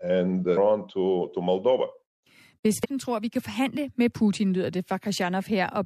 and uh, on to, to Moldova. Hvis Vesten tror, at vi kan forhandle med Putin, lyder det fra Kashanov her, og